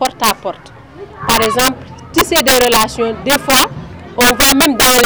porte-à-porte. Par exemple, tisser des relations. Des fois, on va même dans